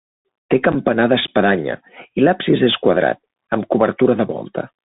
Té campanar d'espadanya i l'absis és quadrat, amb cobertura de volta.